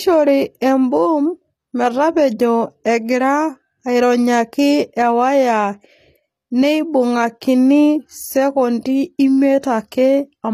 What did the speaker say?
Neishori emboom metapejo egira aironyaki ewaya neibung'akini Sekondi imiet ake